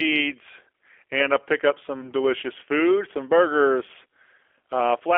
needs and I'll pick up some delicious food, some burgers, uh,